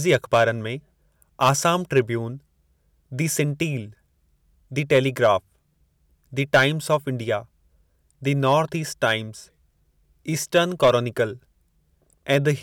अख़िबारुनि में Assam Tribune, the Sentinel, the Telegraph, the Times of India, the North East Times, Eastern Chronicle ऐं दी